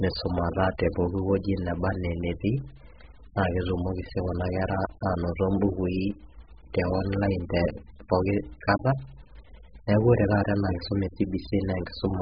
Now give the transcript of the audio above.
misumata tepooki wueji neba anaa enetii naa ketumoki sii kuna kera anotito imbukui teonline pooki kata , niaku ore taata ena kisuma ecbc naa enkisuma